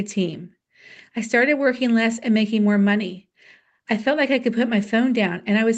team. I started working less and making more money. I felt like I could put my phone down, and I was